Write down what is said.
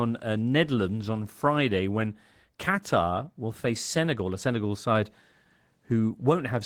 on uh, Netherlands on Friday when Qatar will face Senegal, a Senegal side who won't have